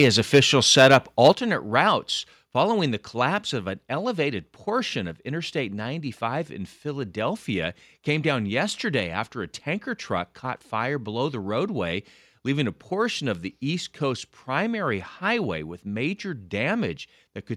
as officials set up alternate routes following the collapse of an elevated portion of Interstate 95 in Philadelphia. Came down yesterday after a tanker truck caught fire below the roadway, leaving a portion of the East Coast primary highway with major damage that could